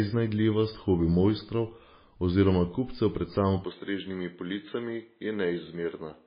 neiznajdljivost hobi mojstrov oziroma kupcev pred samopostrežnimi policami je neizmerna.